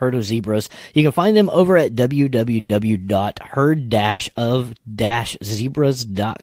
Herd of Zebras. You can find them over at www.herd-of-zebras.com.